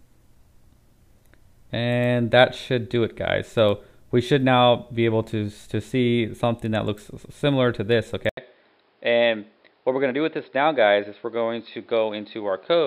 And that should do it, guys. So we should now be able to, to see something that looks similar to this, okay? And what we're gonna do with this now, guys, is we're going to go into our code